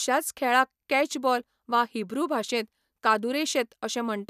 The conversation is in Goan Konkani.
अशाच खेळाक कॅचबॉल वा हिब्रू भाशेंत कादुरेशेत अशें म्हण्टात.